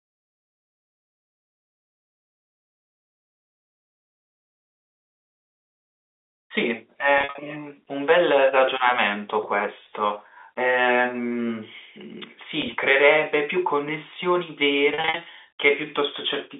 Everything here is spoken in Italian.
Sì, è un, un bel ragionamento questo. Ehm, sì, creerebbe più connessioni vere che piuttosto certi